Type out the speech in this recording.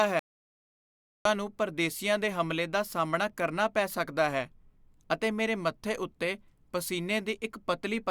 ਹੈ ਨੂੰ ਪਰਦੇਸੀਆਂ ਦੇ ਹਮਲੇ ਦਾ ਸਾਹਮਣਾ ਕਰਨਾ ਪੈ ਸਕਦਾ ਹੈ ਅਤੇ ਮੇਰੇ ਮੱਥੇ ਉੱਤੇ ਪਸੀਨੇ ਦੀ ਇੱਕ ਪਤਲੀ